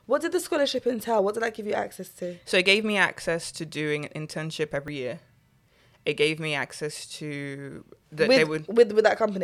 What did the scholarship entail? What did that give you access to? So it gave me access to doing an internship every year. It gave me access to that with, they would with with that company.